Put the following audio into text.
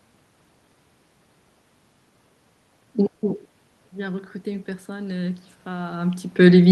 Il faut bien recruter une personne euh, qui fera un petit peu les visites